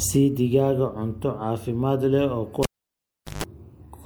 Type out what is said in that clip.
Sii digaagga cunto caafimaad leh oo ku